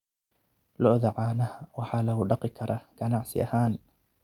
Lo'da caanaha waxaa lagu dhaqi karaa ganacsi ahaan.